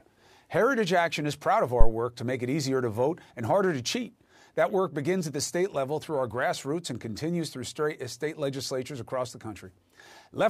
Heritage Action is proud of our work to make it easier to vote and harder to cheat. That work begins at the state level through our grassroots and continues through state uh, legislatures across the country. Left